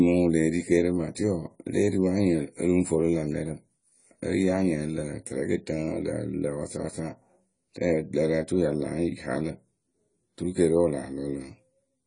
mɨŋ wɨ lee ri keeri kpatɩ wǝǝ e lée ri wɨ anyɩŋ ǝ lɨŋ vo rɨ lä lɛrǝ e yi anyɩŋ ǝ lǝ tǝrɛ kɨtɨŋ ǝ lǝǝ lǝ wasawasa. rɛɛ lɛrǝ oturu ya láa haa lǝ̈ oturu keeriwǝ wǝ laa lɔ lǝ̈